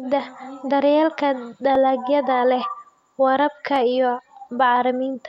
Daryeelka dalagyada leh waraabka iyo bacriminta.